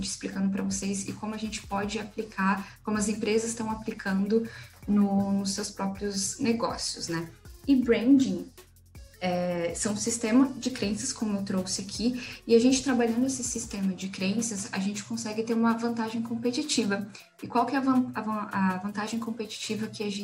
explicando para vocês e como a gente pode aplicar, como as empresas estão aplicando no, nos seus próprios negócios, né? E branding é, são um sistema de crenças, como eu trouxe aqui, e a gente trabalhando esse sistema de crenças, a gente consegue ter uma vantagem competitiva. E qual que é a, van, a, a vantagem competitiva que a